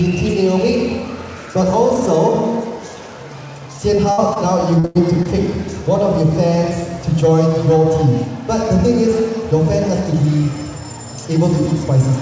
you Team Naomi. But also, Hao, now you're going to pick one of your fans to join your team. But the thing is, your fan has to be able to eat spicy